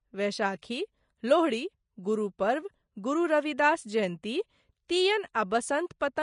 वैशाखी, लोहड़ी, गुरूपर्व, गुरु रविदास जयन्ती, तीयन आ बसन्त पतङ्ग